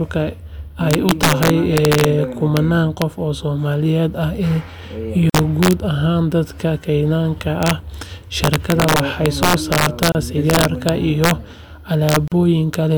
ay u tahay kumannaan qof oo Soomaali ah iyo guud ahaan dadka Kenyaanka ah shirkaddan waxay soo saartaa sigaarka iyo alaabooyin kale